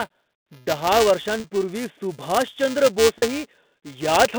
दहा वर्षांपूर्वी सुभाषचंद्र बोसही याच